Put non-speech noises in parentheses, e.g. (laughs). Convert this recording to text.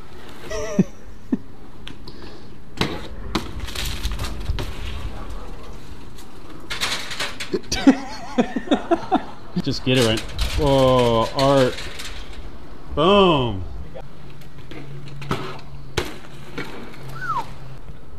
(laughs) Just get it right. Oh, art. Boom.